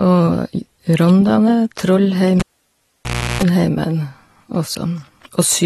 Og j Rondane, Trollheimen Jotunheimen også, og